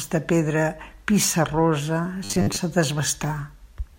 de pedra pissarrosa sense desbastar.